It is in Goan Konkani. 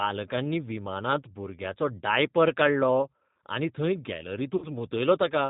पालकांनी विमानांत भुरग्याचो डायपर काडलो आनी थंय गॅलरींतूंच मुतयलो ताका.